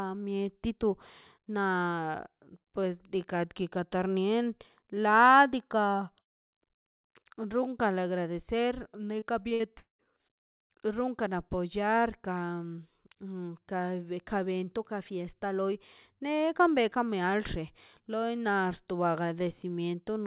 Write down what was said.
mieti to na pues nikar tina nie dad diikaꞌ runkan agradecer meka mieti runkan apollar kan ka kabenin toka fiesta loi neka neka bem nalxe to loi na agradecimiento no